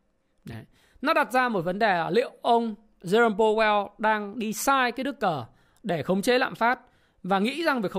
Đấy. Nó đặt ra một vấn đề là liệu ông Jerome Powell đang đi sai cái đức cờ để khống chế lạm phát và nghĩ rằng việc khống